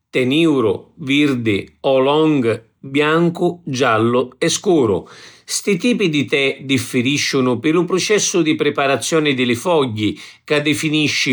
tè niuru, virdi, oolong, biancu, giallu e scuru. Sti tipi di tè diffirisciunu pi lu prucessu di priparazioni di li fogghi ca difinisci